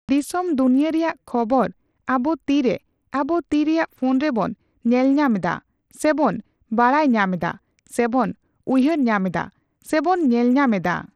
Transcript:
ᱫᱤᱥᱚᱢ ᱫᱩᱱᱤᱭᱟᱹ ᱨᱮᱭᱟᱜ ᱠᱷᱚᱵᱚᱨ ᱟᱵᱚ ᱛᱤᱨᱮ ᱟᱵᱚ ᱛᱤ ᱨᱮᱭᱟᱜ ᱯᱷᱳᱱ ᱨᱮᱵᱚᱱ ᱧᱮᱞ ᱧᱟᱢ ᱫᱟ ᱥᱮ ᱵᱚᱱ ᱵᱟᱲᱟᱭ ᱧᱟᱢ ᱫᱟ ᱥᱮ ᱵᱚᱱ ᱩᱭᱦᱟᱹᱨ ᱧᱟᱢ ᱫᱟ ᱥᱮ ᱵᱚᱱ ᱧᱮᱞ ᱧᱟᱢ ᱮᱫᱟ ᱾